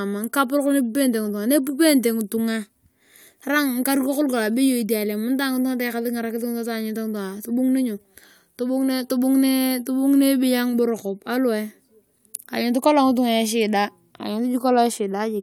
kaama. ngikapolok nipiperiete ngitunga. tarai ngikarikok ngukolong alemunitae kingarakis ngitunga taanyut. tobongunebei angiboro kop. Aluwae anyut kolong ngitunga eshida.